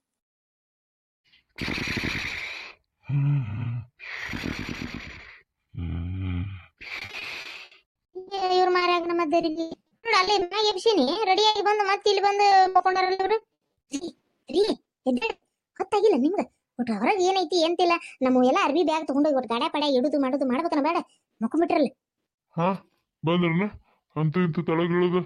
ಇವ್ರ ಮಾರಾಗ ನಮ್ಮ ದರಿಲಿ ಅವ್ರು ಅಲ್ಲಿ ಮ್ಯಾಗ ಎಬ್ಸಿನಿ ರೆಡಿಯಾಗಿ ಬಂದು ಮತ್ತೆ ಇಲ್ಲಿ ಬಂದು ಮುಕ್ಕೊಂಡಾರಲ್ಲ ಇವರು ರೀ ರೀ ಎದ್ದೇಳ್ರಿ ಹೊತ್ತಾಗಿಲ್ಲ ನಿಮ್ಗೆ ಒಟ್ಟು ಹೊರಗೆ ಏನೈತಿ ಎಂತಿಲ್ಲ ನಮ್ಮ ಎಲ್ಲ ಅರ್ಬಿ ಬ್ಯಾಗ್ ತಗೊಂಡೋಗಿ ಒಟ್ಟು ಗಾಡ ಪಡ ಇಡುದು ಮಾಡೋದು ಮಾಡ್ಬೇಕನ ಬೇಡ ಮುಕ್ಕೊಂಬಿಟ್ರಲ್ಲ ಹಾ ಬಂದ್ರನ ಅಂತ ಇಂತ ತಳಗಿಳದ